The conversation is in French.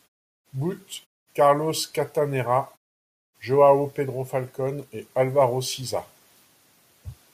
Bout, Carlos Castanheira, João Pedro Falcon et Alvaro Siza.